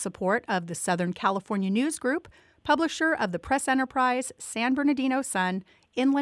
support of the Southern California News Group, publisher of the Press Enterprise, San Bernardino Sun, Inland